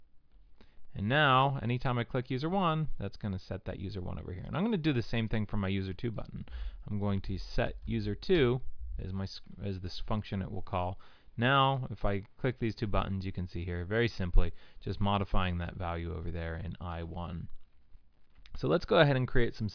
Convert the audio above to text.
And now, anytime I click user one, that's going to set that user one over here. And I'm going to do the same thing for my user two button. I'm going to set user two as my as this function it will call. Now, if I click these two buttons, you can see here very simply just modifying that value over there in I1. So let's go ahead and create some